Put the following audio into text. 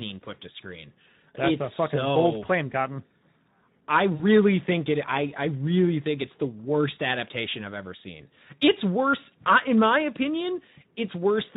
seen put to screen. That's it's a fucking so, bold claim, Cotton. I really think it. I I really think it's the worst adaptation I've ever seen. It's worse, I, in my opinion. It's worse than